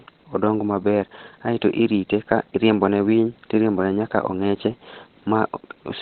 odong maber aeto irite ka iriembone winy tiriembone nyaka ong'eche ma